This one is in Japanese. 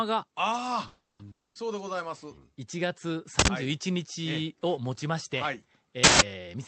が、あそうでございます。1月31日をもちまして、ええー、店